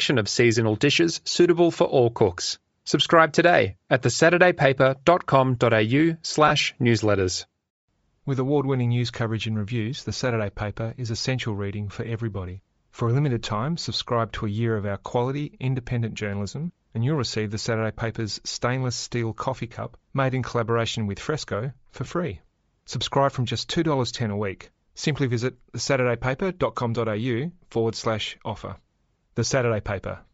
of seasonal dishes suitable for all cooks. Subscribe today at thesaturdaypaper.com.au slash newsletters. With award-winning news coverage and reviews, the Saturday paper is essential reading for everybody. For a limited time, subscribe to a year of our quality, independent journalism, and you'll receive the Saturday paper's stainless steel coffee cup made in collaboration with Fresco for free. Subscribe from just $2.10 a week simply visit thesaturdaypaper.com.au forward slash offer. The Saturday Paper.